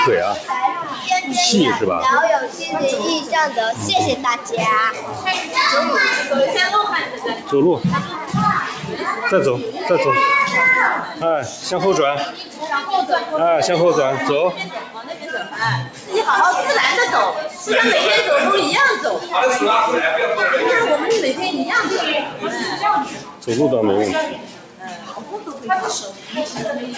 腿啊，细是吧？《静夜的，谢谢大家。走路，再走，再走。哎，向后转。哎，向后转，走。自己好好自然的走，是像每天走路一样走。就是我们每天一样走。走路倒没问题。他的手，拿东